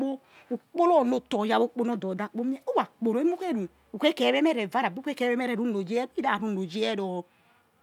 kpo ukporo ono tor ya wo kpo ukporo ono tor ya wor kpo nor ordoda kpo mie irakporo emukhe ru ukhe kheme meh re va reh abi ukhe kheme meh re va reh abi ukhe kheme meh re rui uno yero he ra yero